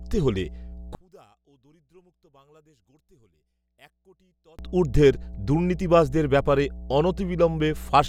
রুখতে হলে, ক্ষুদা ও দরিদ্রমুক্ত বাংলাদেশ গড়তে হলে, এক কোটি তৎঊর্ধ্বের দুর্নীতিবাজদের ব্যাপারে অনতিবিলম্বে ফাঁসি